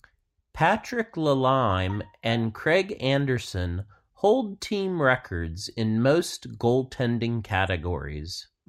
Patrick Lalime and Craig Anderson hold team records in most goaltending categories.